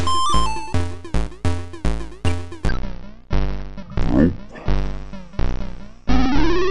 Nope.